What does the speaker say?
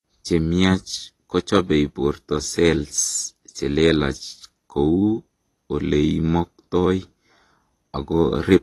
chemiach, kochobei borto cells chelelach kou oleimoktoi, akoreplacen